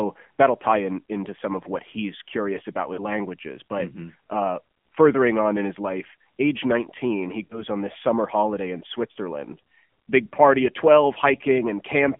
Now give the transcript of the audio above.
that'll tie in into some of what he's curious about with languages. But mm-hmm. uh, furthering on in his life, age 19, he on this summer holiday in Switzerland. Big party of 12 hiking and camping.